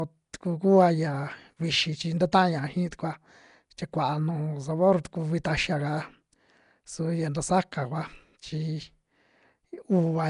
tuku kua yia vixi chi nta ta'a ña'a xii tukua cha kuaa nuju sabor tu kuvi taxia'ka su ya tasaka kua chi uuvaya,